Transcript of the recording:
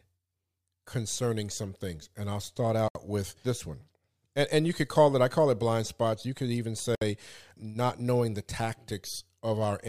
concerning some things. And I'll start out with this one. And, and you could call it, I call it blind spots. You could even say not knowing the tactics of our